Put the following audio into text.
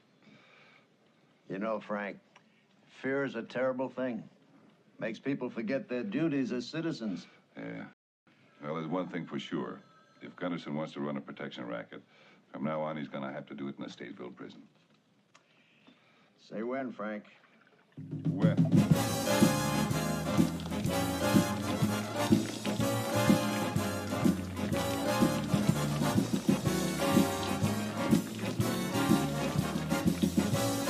You know, Frank, fear is a terrible thing. Makes people forget their duties as citizens. Yeah. Well, there's one thing for sure. If Gunderson wants to run a protection racket, from now on, he's going to have to do it in a Stateville prison. Say when, Frank. When?